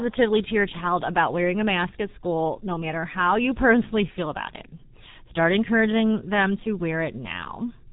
positively to your child about wearing a mask at school, no matter how you personally feel about it. Start encouraging them to wear it now.